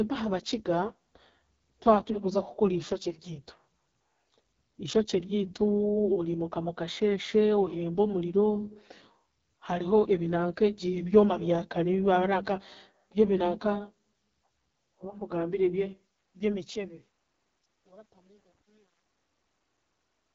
mpaha Abakiga twaturikuza kukora ishokye ryitu, ishokye ryitu, oriimuka mukasheeshe, ohembe omuriro, hariho ebinankeegi ebyoma byakare ebibabaranka by'ebinanka oba nkugambire by'emichebe, oratamu obwina, waamara kutamu